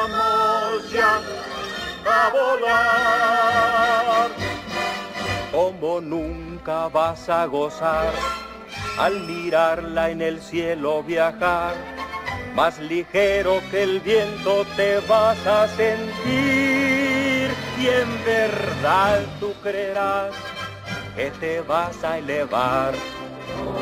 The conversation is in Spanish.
vamos ya a volar como nunca vas a gozar al mirarla en el cielo viajar. Más ligero que el viento te vas a sentir y en verdad tú creerás que te vas a elevar.